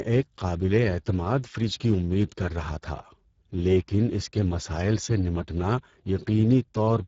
ایک قابل اعتماد فریج کی امید کر رہا تھا، لیکن اس کے مسائل سے نمٹنا یقینی طور